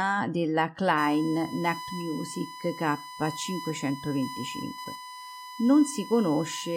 della Klein Nachtmusik K525. Non si conosce